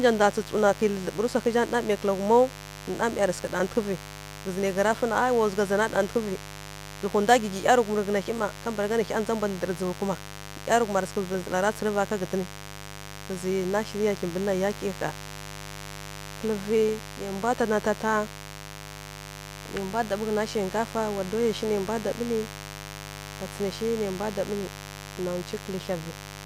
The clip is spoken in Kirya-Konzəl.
nja ndwa tsǝw na kǝi dlǝdlǝɓǝ rǝ swa ghǝi zha namai kǝla ghumaw nǝ namai ya rǝ sǝghǝ ɗantǝghǝ vǝ ghǝzǝ nai gha ra fa na a wa zugha zana ɗantǝghǝvǝ zǝhwi ndwa gǝgyi ˈyarǝghum rǝ ghǝnangǝ ma hyi ma kambǝragha nǝ hya ndza mbwa ɗǝɗǝrǝ dzǝvu kuma, nǝ ˈyarǝghuma sǝghǝ vǝlǝ zala ra tsǝrǝva ka ghǝtǝn, ghǝzǝ na shirǝ ya kimbǝ yake ƙha. kimbe wa mbwa ta na tata, wa mbwa daɓǝ ghǝna shinkafa wa doya shi nai mbwa daɓǝ nǝ, wa tsǝnǝ shi nai mbwa daɓǝ nǝ na unci kǝlǝ thlya vǝ,